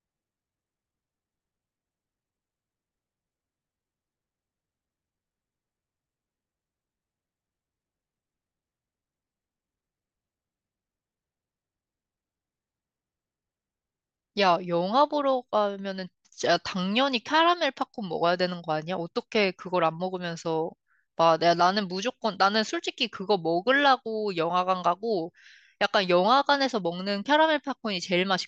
야, 영화 보러 가면은 진짜 당연히 캐러멜 팝콘 먹어야 되는 거 아니야? 어떻게 그걸 안 먹으면서 막 내가 나는 무조건 나는 솔직히 그거 먹으려고 영화관 가고 약간 영화관에서 먹는 캐러멜 팝콘이 제일